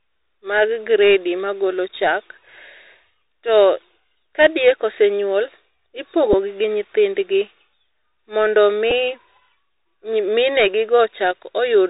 mag gredi magolo chak to ka diek osenyuol ipogo gi nyithindgi mondo omi minegi go ochak oyud